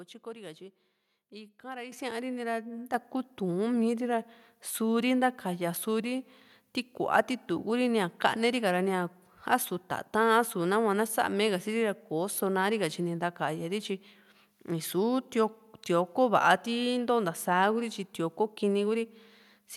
tyikori ka tyi ika ra isia´ri ni ra nta kuu tuun miiri ra suur´i ntaka´ya suu´ri tiku´a ti tuu kuu´ri nía kaneeri ka nía a´su tata´n a´su nahua na sa´me ka siiri ra ko´so naa ri ka tyi ni ntakaya ri tyi ni su tío´ko va´a ti ntoo ntasá ha Kuri tyi tío´ko kiní kuu´ri